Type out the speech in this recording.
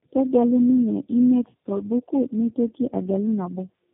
kegelu ninye imiet torbuku neitoki agelu nabo